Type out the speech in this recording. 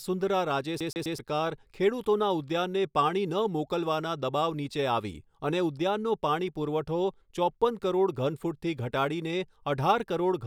વસુંધરા રાજે સરકાર ખેડૂતોના ઉદ્યાનને પાણી ન મોકલવાના દબાવ નીચે આવી અને ઉદ્યાનનો પાણી પુરવઠો ચોપ્પન કરોડ ઘન ફૂટથી ઘટાડીને અઢાર કરોડ